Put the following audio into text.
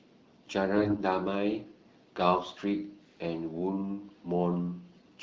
Jalan Damai Gul Street and Woo Mon